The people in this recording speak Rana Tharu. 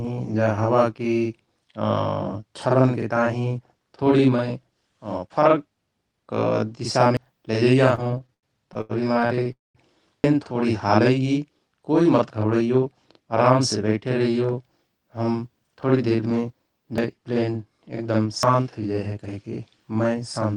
जा हवाके छलनके ताहिँ थोणी मय फरक दिसामे लैजैया हओं तहि मारे प्लेन थोरी हालैगि कोई मत घवणैयो आरामसे बैठे रहियो हम थोरी देरमे जा प्लेन एकदम शान्त हुईजयहय । कहिके मय